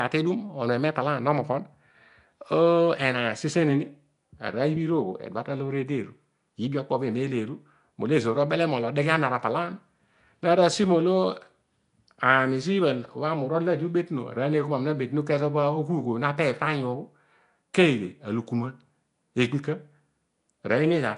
gha tedum, oonuema arapalaan so enaan seseiyni aroiy bho iruo ebol taloor eedi eru iibi okpo bho eru molo ezoor obele modeghian narapalaan naru asi molo ami siibha ibha ami urol delede na betume parooy nekol ami na betunu koghuugh na peebh gha tanyu o keeghe atukum van egbika aroiy imiin zami